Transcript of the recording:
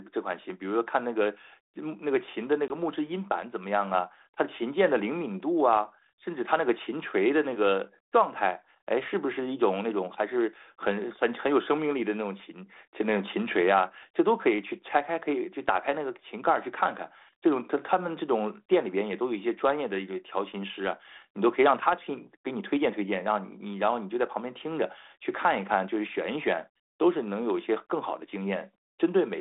这款琴，比如说看那个嗯那个琴的那木质音板怎么样啊，它的琴键的灵敏度啊。甚至它那个琴锤的那个状态，哎，是不是一种那种还是很很很有生命力的那种琴，就那种琴锤啊，这都可以去拆开，可以去打开那个琴盖儿去看看。这种他他们这种店里边也都有一些专业的一些调琴师啊，你都可以让他推给你推荐推荐，让你你然后你就在旁边听着去看一看，就是选一选，都是能有一些更好的经验，针对每